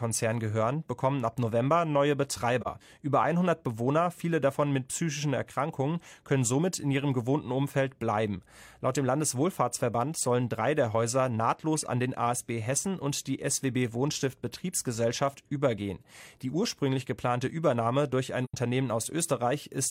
gehören, bekommen ab November neue Betreiber. Über 100 Bewohner, viele davon mit psychischen Erkrankungen, können somit in ihrem gewohnten Umfeld bleiben. Laut dem Landeswohlfahrtsverband sollen drei der Häuser nahtlos an den ASB Hessen und die SWB Wohnstift Betriebsgesellschaft übergehen. Die ursprünglich geplante Übernahme durch ein Unternehmen aus Österreich ist